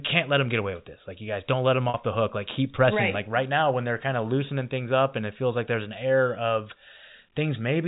can't let them get away with this. Like you guys don't let them off the hook. Like keep pressing. Right. Like right now when they're kind of loosening things up and it feels like there's an air of things maybe